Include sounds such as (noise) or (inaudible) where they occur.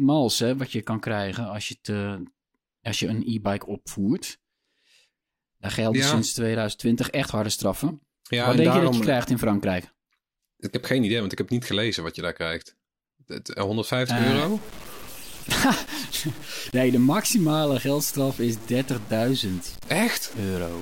mals hè, wat je kan krijgen als je, te, eh, als je een e-bike opvoert. Daar gelden sinds 2020 echt harde straffen. Ja, wat denk je dat je krijgt in Frankrijk? Ik heb geen idee, want ik heb niet gelezen wat je daar krijgt. 150 euro? (laughs) nee, de maximale geldstraf is 30.000 Echt? euro.